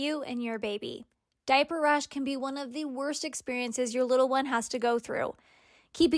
you and your baby. Diaper rash can be one of the worst experiences your little one has to go through. Keeping